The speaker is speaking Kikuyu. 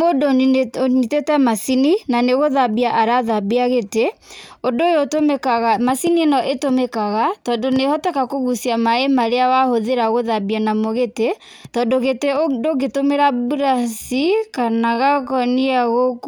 mũndũ ũnyitĩte macini na nĩgũthambia arathambia gĩtĩ. Ũndũ ũyũ ũtũmĩkaga macini ĩno ĩtũmĩkaga tondũ nĩ ĩhotaga kũgucia maĩ marĩa wahũthĩra gũthambia namo gĩtĩ tondũ gĩtĩ ndũngĩtũmĩra mburaciĩ kana gakũnia